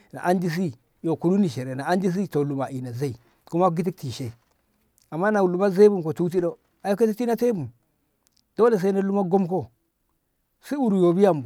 ana andi si to kununi kenan luma a ina zoi kuma ki giti tishe amma na luma zai bu ka titi ɗo dole sai luma gomko si lu yobi yam